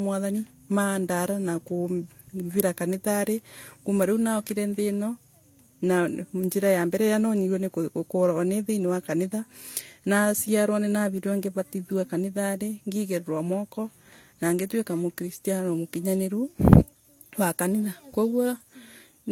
Mwathani mardara na kumvira kanithari. Kuuma riu naukire nthii ino, na njira irio irio nonirue rii gukoragwa ni thiini wa kanitha. Naciara ninathiere ngivatithua kanithari ngigirirwa moko na gitwika mukiristiano mukinya niru wa karitha koguo